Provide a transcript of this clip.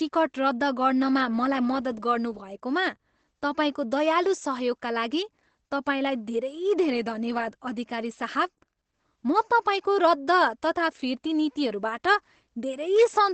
ticket रद्द गर्नमा मलाई मद्दत गनुभएकोमा तपाईँको दयालु सहयोगका लागि तपाईँलाई धेरै धेरै धन्यवाद अधिकारी साहब, म तपाईँको रद्द तथा फिर्ती नीतिहरूबाट धेरै